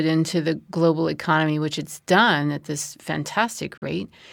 into the global economy, which it's done at this fantastic rate.